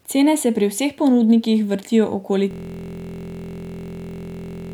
Cene se pri vseh ponudnikih vrtijo okoli